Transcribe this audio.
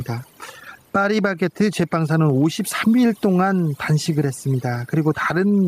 파리바게트 제빵사는 53일 동안 단식을 했습니다. 그리고 다른